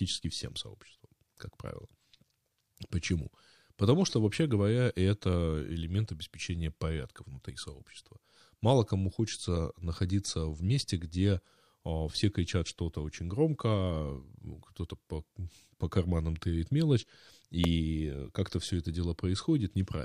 практически всем сообществом, как правило. Почему? Потому что, вообще говоря, это элемент обеспечения порядка внутри сообщества. Мало кому хочется находиться в месте, где э, все кричат что-то очень громко, ну, кто-то по, по карманам тырит мелочь, и как-то все это дело происходит неправильно.